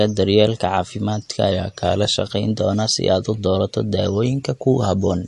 daryeelka caafimaadka ayaa kaala shaqayn doona si aad u doorato daawooyinka kugu habboon.